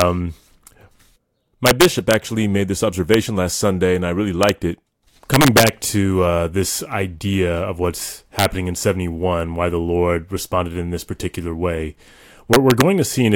Um, my bishop actually made this observation last Sunday, and I really liked it. Coming back to uh, this idea of what's happening in 71, why the Lord responded in this particular way, what we're going to see in a